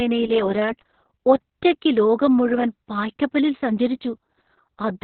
ഒരാൾ ഒറ്റയ്ക്ക് ലോകം മുഴുവൻ പായ്ക്കപ്പലില്‍ സഞ്ചരിച്ചു;